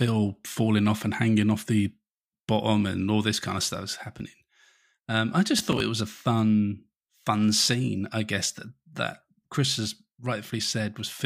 Phil falling off and hanging off the bottom and all this kind of stuff is happening. Um, I just thought it was a fun, fun scene. I guess that that Chris has rightfully said was